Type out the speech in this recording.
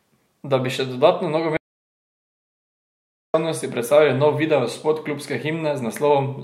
Da bi še dodatno nogometno javnosti predstavili nov videospot klubske himne z naslovom